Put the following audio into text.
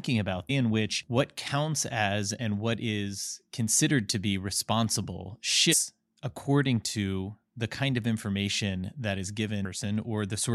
thinking about in which what counts as and what is considered to be responsible shifts according to the kind of information that is given person or the sort